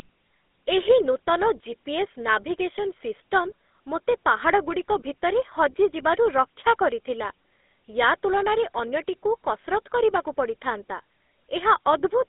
ଏହି ନୂତନ GPS. Navigation system ମୋତେ ପାହାଡ଼ଗୁଡ଼ିକ ଭିତରେ ହଜି ଯିବାରୁ ରକ୍ଷା କରିଥିଲା, ୟା ତୁଳନାରେ ଅନ୍ୟଟିକୁ କସରତ୍ କରିବାକୁ ପଡ଼ିଥାନ୍ତା। ଏହା ଅଦ୍ଭୁତ!